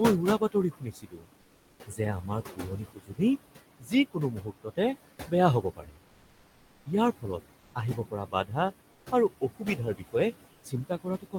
মই উৰাবাতৰি শুনিছিলো যে আমাৰ পুৰণি সঁজুলি যিকোনো মুহূৰ্ততে বেয়া হ'ব পাৰে। ইয়াৰ ফলত আহিব পৰা বাধা আৰু অসুবিধাৰ বিষয়ে চিন্তা কৰাটো কষ্টকৰ।